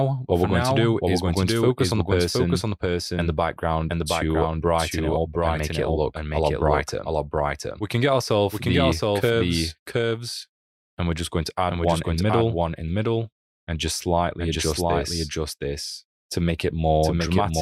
But for now, what we're going to do is we're going to focus on the person and the background to brighten it up and make it look a lot brighter. We can get ourselves the curves and we're just going to add one in the middle and just slightly adjust this to make it